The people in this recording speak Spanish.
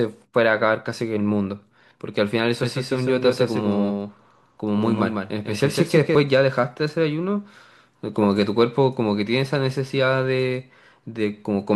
fuera a acabar casi que el mundo. Porque al final eso sí, según yo, te hace como, como muy mal. En especial si es que después ya dejaste de hacer ayuno, como que tu cuerpo como que tiene esa necesidad de, de como